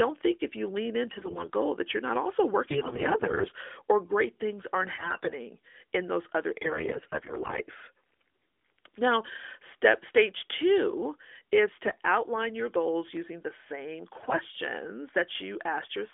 don't think if you lean into the one goal that you're not also working on the others or great things aren't happening in those other areas of your life, now, step stage two is to outline your goals using the same questions that you asked